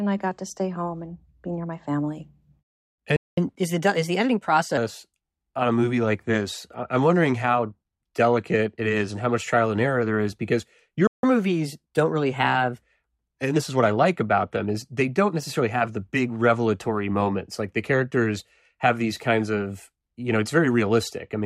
and I got to stay home and be near my family. And is the is the editing process on a movie like this? I'm wondering how delicate it is and how much trial and error there is because your movies don't really have and this is what I like about them is they don't necessarily have the big revelatory moments. Like the characters have these kinds of you know it's very realistic i mean